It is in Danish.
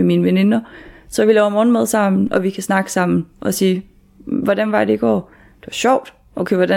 mine veninder. Så vi laver morgenmad sammen, og vi kan snakke sammen og sige, hvordan var det i går? Det var sjovt. Okay, hvordan